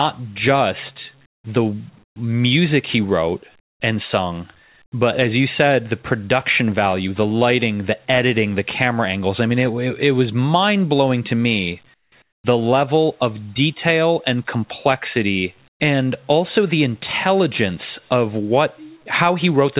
Not just the music he wrote and sung, but as you said the production value the lighting the editing the camera angles i mean it, it, it, was mind-blowing to me the level of detail and complexity and also the intelligence of what how he wrote the